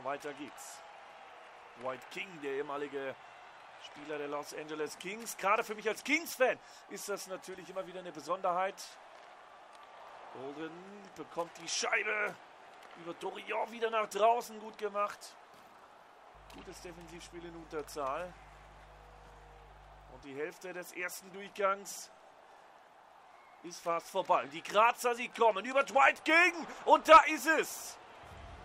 weiter geht's. White King, der ehemalige Spieler der Los Angeles Kings. Gerade für mich als Kings-Fan ist das natürlich immer wieder eine Besonderheit. Golden bekommt die Scheibe über Dorian wieder nach draußen. Gut gemacht. Gutes Defensivspiel in Unterzahl. Und die Hälfte des ersten Durchgangs ist fast vorbei. Die Grazer, sie kommen über Dwight King. Und da ist es.